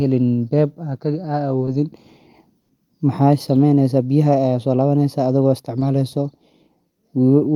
helin beb waxaa solawaneysa biyaha wowiga adhiga oo solabsaneyso hu ahan marka waa in